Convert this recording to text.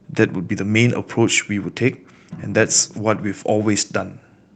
that would be the main approach we would take and that's what we've always done